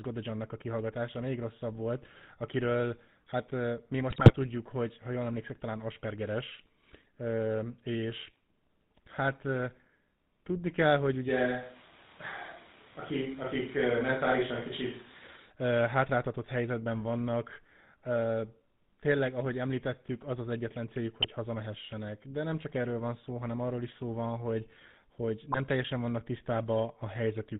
Godajannak a kihallgatása még rosszabb volt, akiről hát mi most már tudjuk, hogy ha jól emlékszek, talán aspergeres, és hát tudni kell, hogy ugye akik, akik mentálisan kicsit hátráltatott helyzetben vannak, tényleg, ahogy említettük, az az egyetlen céljuk, hogy hazamehessenek. De nem csak erről van szó, hanem arról is szó van, hogy, hogy nem teljesen vannak tisztában a helyzetükkel.